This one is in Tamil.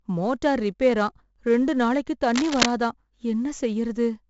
மோட்டார் ரிப்பேராம், ரெண்டு நாளைக்கு தண்ணி வராதாம்... என்ன செய்றது?